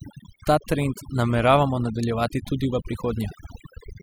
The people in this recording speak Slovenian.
Ta trend nameravamo nadaljevati tudi v prihodnje.